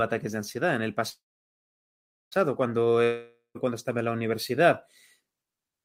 ataques de ansiedad en el pasado, cuando cuando estaba en la universidad.